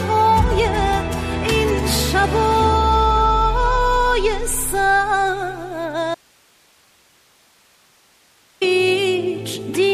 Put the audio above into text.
هیچ دین